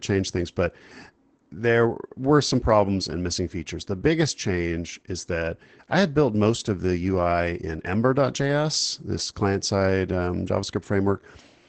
change things, but there were some problems and missing features. The biggest change is that I had built most of the UI in Ember.js, this client side um, JavaScript framework.